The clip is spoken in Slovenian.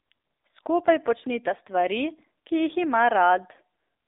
Skupaj počnita stvari, ki jih ima rad.